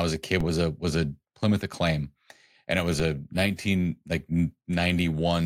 was a kid was a was a Plymouth Acclaim, and it was a nineteen like ninety one